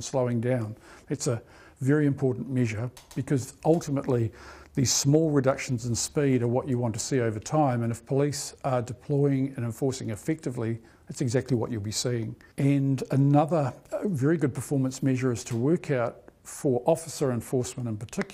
slowing down. It's a very important measure because ultimately these small reductions in speed are what you want to see over time and if police are deploying and enforcing effectively that's exactly what you'll be seeing. And another uh, very good performance measure is to work out for officer enforcement in particular